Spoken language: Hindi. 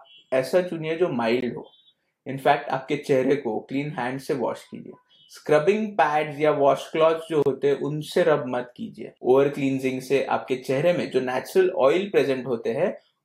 ऐसा चुनिए जो माइल्ड हो इनफैक्ट आपके चेहरे को क्लीन हैंड से वॉश कीजिए स्क्रबिंग पैड्स या वॉश क्लॉथ जो होते हैं उनसे रब मत कीजिए ओवर क्लींजिंग से आपके चेहरे में जो नेचुरल ऑयल प्रेजेंट होते हैं